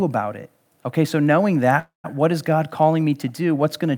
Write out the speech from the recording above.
about it? Okay, so knowing that, what is God calling me to do? What's going to